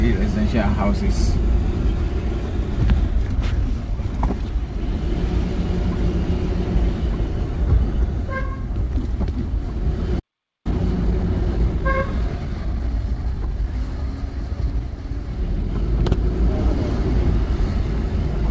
residential houses